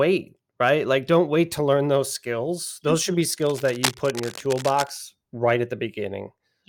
wait, right? Like, don't wait to learn those skills. Those should mm-hmm. be skills that you put in your toolbox right at the beginning.